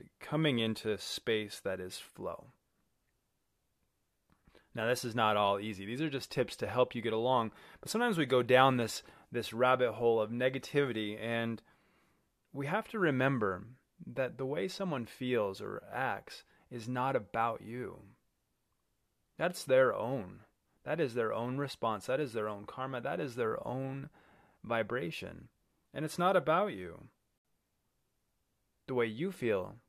coming into space that is flow. Now, this is not all easy. These are just tips to help you get along. But sometimes we go down this this rabbit hole of negativity and we have to remember that the way someone feels or acts is not about you. That's their own. That is their own response. That is their own karma. That is their own vibration. And it's not about you. The way you feel